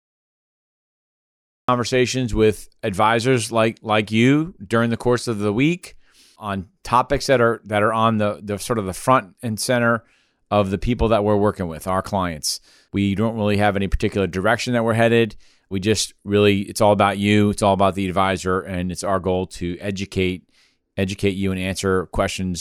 is conversations with advisors like like you during the course of the week on topics that are that are on the, the sort of the front and center of the people that we're working with, our clients. We don't really have any particular direction that we're headed. We just really it's all about you, it's all about the advisor and it's our goal to educate educate you and answer questions